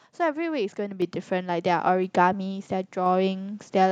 so every week is going to be different like their origamis their drawings their like